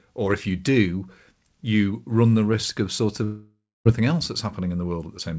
or if you do, you run the risk of sort of everything else that's happening in the world at the same